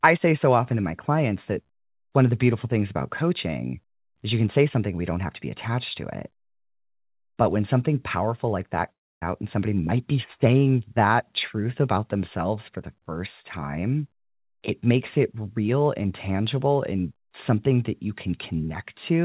I say so often to my clients that one of the beautiful things about coaching is you can say something, we don't have to be attached to it. But when something powerful like that out and somebody might be saying that truth about themselves for the first time, it makes it real and tangible and something that you can connect to